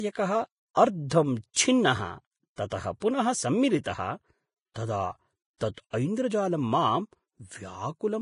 अर्धं छिन्नः ततः पुनः सम्मिलितः तदा तत् ऐन्द्रजालं मां व्याकुलम्